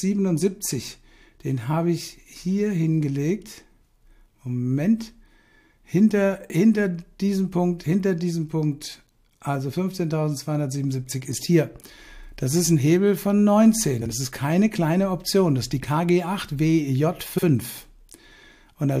Den habe ich hier hingelegt. Moment. Hinter, hinter diesem Punkt, hinter diesem Punkt, also 15.277 ist hier. Das ist ein Hebel von 19. Das ist keine kleine Option. Das ist die KG8WJ5. Und